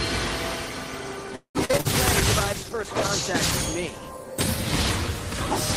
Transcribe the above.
first contact with me.